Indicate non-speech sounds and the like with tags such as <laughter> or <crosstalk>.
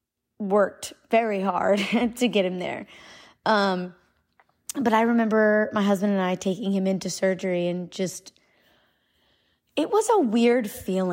worked very hard <laughs> to get him there. Um, but I remember my husband and I taking him into surgery and just, it was a weird feeling